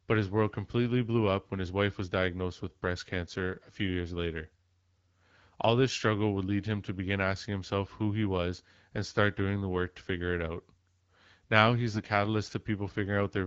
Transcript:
but his world completely blew up when his wife was diagnosed with breast cancer a few years later. All this struggle would lead him to begin asking himself who he was and start doing the work to figure it out. Now he's the catalyst to people figuring out their